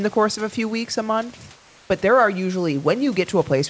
the course of a few weeks, a month, but there are usually when you get to a place